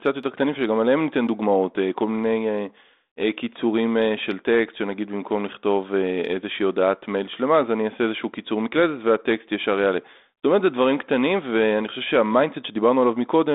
קצת יותר קטנים, שגם עליהם ניתן דוגמאות, כל מיני... קיצורים של טקסט, שנגיד במקום לכתוב איזושהי הודעת מייל שלמה, אז אני אעשה איזשהו קיצור מקלדת והטקסט ישר יעלה. זאת אומרת, זה דברים קטנים, ואני חושב שהמיינדסט שדיברנו עליו מקודם